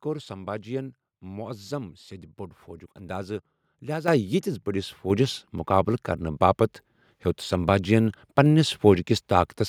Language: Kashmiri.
كو٘ر سنبھاجی ین معظم سٕدِ بٕڑِی فوجٗك اندازٕ ، لہاذا ییتِس بڈِس فوجس مٗقابلہٕ كرنہٕ باپت ہیو٘ت سنبھاجی ین پنٕنِس فوج كِس طاقتس